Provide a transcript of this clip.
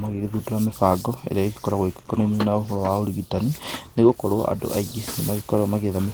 magĩgĩthundũra mĩbango ĩrĩa ĩgĩkoragwo ĩgĩkonainie na ũhoro wa ũrigitani nĩ gũkorwo andũ aingĩ nĩ magĩkoragwo magĩetha